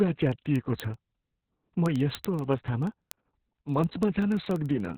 च्यातिएको छ। म यस्तो अवस्थामा मञ्चमा जान सक्दिनँ।